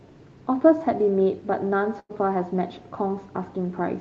offers have been made but none so far has matched Kong's asking price